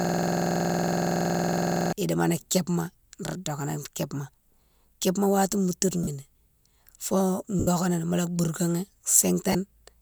ka idimo ni kibe ma, nro dokéni kibe ma, kibe ma watima mo toude ghi ni fo dokéni mola bourkéghi sintane